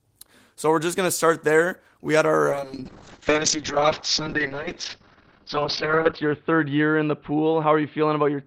So, we're just going to start there. We had our um, fantasy draft Sunday night. So, Sarah, it's your third year in the pool. How are you feeling about your